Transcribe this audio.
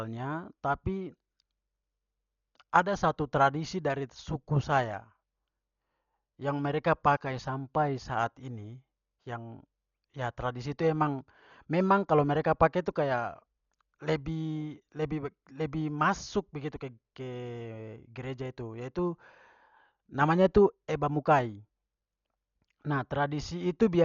tapi ada satu tradisi dari suku saya yang mereka pakai sampai saat ini yang, ya, tradisi itu memang- memang kalo mereka pakai itu kayak lebih lebih lebih masuk begitu ke-ke gereja itu, yaitu namanya itu eba mukai. Nah, tradisi itu